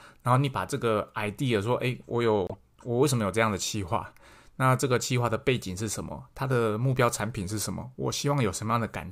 然后你把这个 idea 说，哎，我有我为什么有这样的企划？那这个计划的背景是什么？它的目标产品是什么？我希望有什么样的感